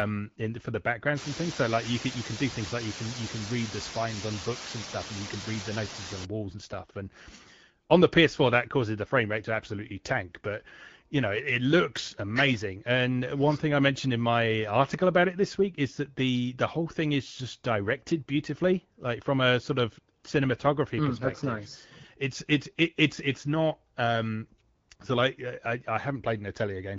um, in for the backgrounds and things. So like you can you can do things like you can you can read the spines on books and stuff, and you can read the notices on walls and stuff, and on the PS4, that causes the frame rate to absolutely tank, but you know, it, it, looks amazing. And one thing I mentioned in my article about it this week is that the the whole thing is just directed beautifully, like from a sort of cinematography mm, perspective. That's nice. It's it's it, it's it's not um so like uh, I, I, haven't played an Atelier game